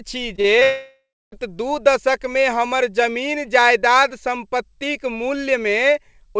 छी जे विगत दू दशकमे हमर जमीन जायदाद सम्पत्तिक मूल्यमे